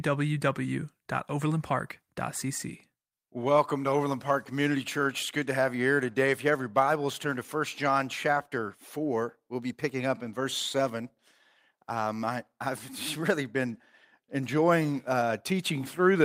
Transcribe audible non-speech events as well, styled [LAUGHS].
www.overlandpark.cc. Welcome to Overland Park Community Church. It's good to have you here today. If you have your Bibles, turn to 1 John chapter 4. We'll be picking up in verse 7. Um, I, have [LAUGHS] really been enjoying uh, teaching through